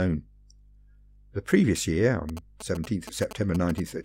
unknown. The previous year, on 17th September 1939,